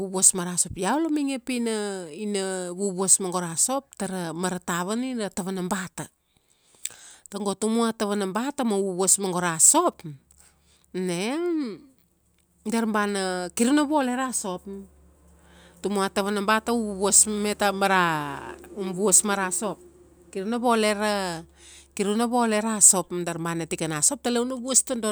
vuvuas mara sop, iau la mainge pina, ina ina vuvuas ma go ra sop, tara, mara tava ni ra tava na bata. Tago tumu a tava na bata ma u vuvuas ma go ra sop, ne, dar ba na, kir na vole ra sop. Tumu a tava na bata u vuvuas mame ta mara, vuvuas mara sop. Kir una vole ra, ki una vole ra sop. Dar ba na tikana sop tele una vuas ta dona